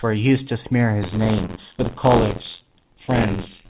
were used to smear his name with colleagues, friends and